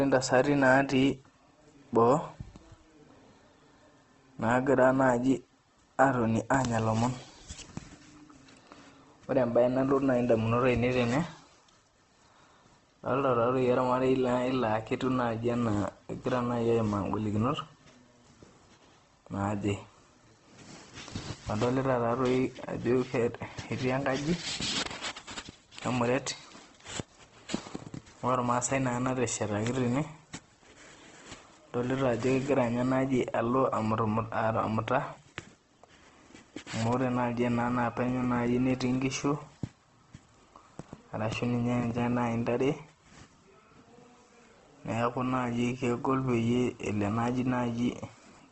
intasati naatii boo naagira naji atoni aanya lomon. Ore embaye nalotu nai indamunot ainei tene , adolita taatoi olmarei nai laa ketiu naji anaa egira nai aimaa ingolikinot naaje. Adolita taa toi ajo [ke] ketii enkaji, kemuret olmaasai neena nateshetaki tene adolita ajo kegira ninye enaji alo amutumut amuta amu ore naji ena naa penyo nai netii nkishu arashu ninye ninche ntare neaku naji kegol peyie elo enaji naji